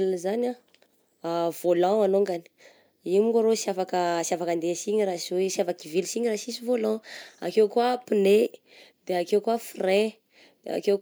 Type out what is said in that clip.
zany ah, volan alongany, igny monko arô sy afaka sy afaka handeha sina raha sy hoe sy afaky hivily sina raha sisy volan, akeo koa pne, de akeo koa frein, de akeo